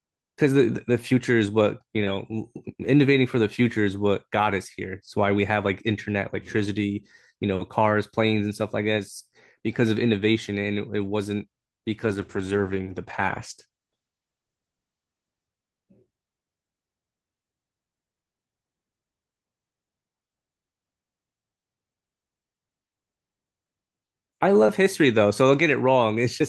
because the the future is what you know innovating for the future is what got us here it's why we have like internet electricity you know cars planes and stuff like that it's because of innovation and it, it wasn't because of preserving the past i love history though so don't get it wrong it's just